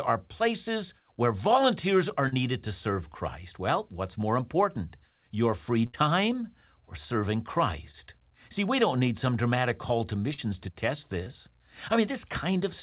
are places where volunteers are needed to serve Christ. Well, what's more important, your free time or serving Christ? See, we don't need some dramatic call to missions to test this. I mean, this kind of